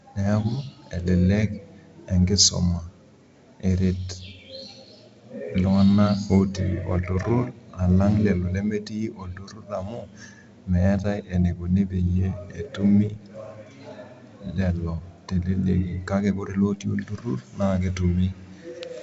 Neeku elelek enkisoma eret iltung'anak ootii olturrurr alang lelo lemetii olturrurr amu meetae enikuni peyie etumi lelo teleleki. Kake ore lelo otii olturrurr naa ketumi